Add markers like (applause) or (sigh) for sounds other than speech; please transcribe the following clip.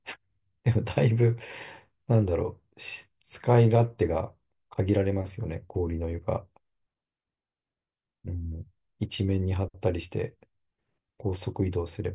(laughs) でもだいぶ、なんだろう、し使い勝手が限られますよね、氷の床。うん、一面に張ったりして、高速移動すれ